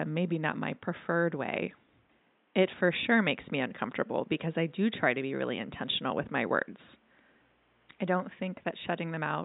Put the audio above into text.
them? Maybe not my preferred way, it for sure makes me uncomfortable because I do try to be really intentional with my words. I don't think that shutting them out